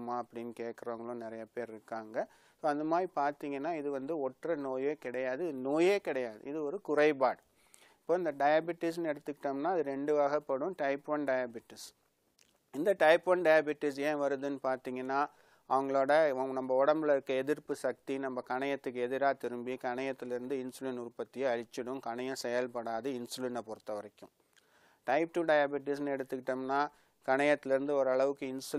அப்படின்னு கேட்குறவங்களும் நிறைய பேர் இருக்காங்க ஸோ அந்த மாதிரி பார்த்தீங்கன்னா இது வந்து ஒற்றை நோயே கிடையாது நோயே கிடையாது இது ஒரு குறைபாடு இப்போ இந்த டயபெட்டிஸ்னு எடுத்துக்கிட்டோம்னா அது ரெண்டு வகைப்படும் டைப் ஒன் டயபெட்டிஸ் இந்த டைப் ஒன் டயபெட்டிஸ் ஏன் வருதுன்னு பார்த்தீங்கன்னா அவங்களோட நம்ம உடம்புல இருக்க எதிர்ப்பு சக்தி நம்ம கணையத்துக்கு எதிராக திரும்பி கணையத்துலேருந்து இன்சுலின் உற்பத்தியை அழிச்சிடும் கணையம் செயல்படாது இன்சுலினை பொறுத்த வரைக்கும் டைப் டூ டயபெட்டிஸ்னு எடுத்துக்கிட்டோம்னா கணையத்திலேருந்து ஓரளவுக்கு இன்சுலின்